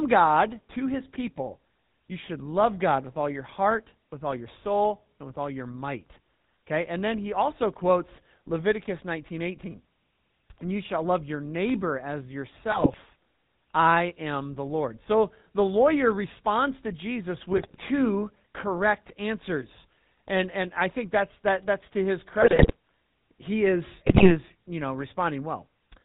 God to his people. You should love God with all your heart, with all your soul, and with all your might. Okay? And then he also quotes Leviticus 19:18. And you shall love your neighbor as yourself. I am the Lord. So the lawyer responds to Jesus with two correct answers. And, and I think that's, that, that's to his credit he is, he is, you know, responding well.